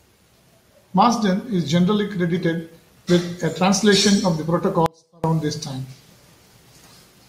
Marsden is generally credited with a translation of the "Protocols" around this time.